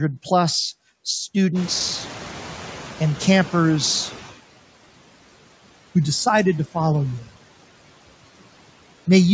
plus students and campers who decided to follow you, may you